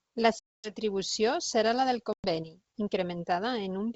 La retribució serà la del conveni, incrementada en un